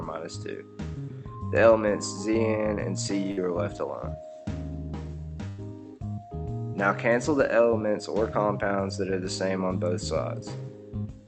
minus 2. The elements Zn and Cu are left alone. Now cancel the elements or compounds that are the same on both sides.